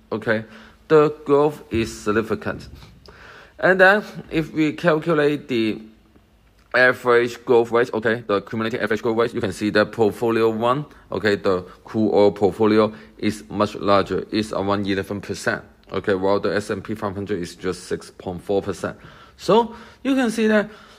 okay? The growth is significant. And then if we calculate the average growth rate, okay, the cumulative average growth rate, you can see that portfolio one, okay, the crude oil portfolio is much larger, it's around 11%, okay, while the S&P 500 is just 6.4%. So you can see that